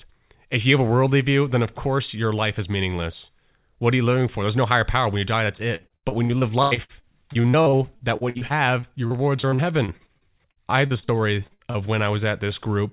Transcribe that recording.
If you have a worldly view, then of course your life is meaningless. What are you living for? There's no higher power. When you die, that's it. But when you live life, you know that what you have, your rewards are in heaven. I had the story of when I was at this group